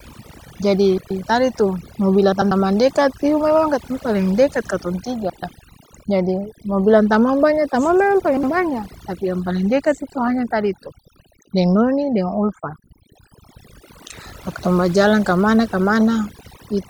jadi tadi tu mau bilagn tamang dekat iyo memang katong paleng dekat katong tiga, jadi mau bilang tamang banya tamang memang paleng banya, tapi yang paleng itu hanya tadi tu, deng noni deng ulfa, katong bajalang kamana-kamana itu